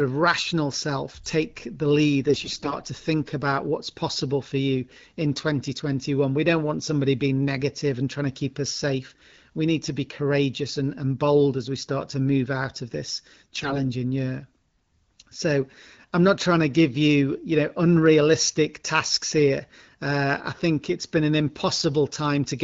of rational self take the lead as you start to think about what's possible for you in 2021. We don't want somebody being negative and trying to keep us safe. We need to be courageous and, and bold as we start to move out of this challenging year. So I'm not trying to give you, you know, unrealistic tasks here. Uh, I think it's been an impossible time to